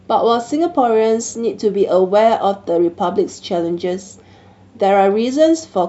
but while Singaporeans need to be aware of the Republic's challenges there are reasons for